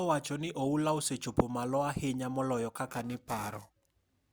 owacho ni oula no osechopo malo ahinyamoloyokaka ni paro